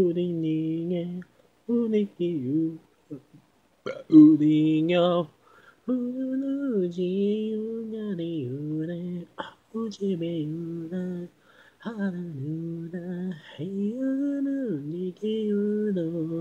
Odinga, Odinga, Odinga, Uji, Ugari, Ure, Uji, Beuna, Hanuna, Hayana, Niki, Udoma,